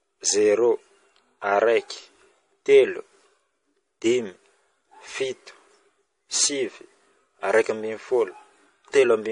Zéro, araiky, telo, dimy, fito, sivy, araika ambin'ny folo, telo ambin'ny